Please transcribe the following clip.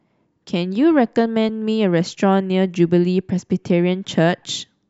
can you recommend me a restaurant near Jubilee Presbyterian Church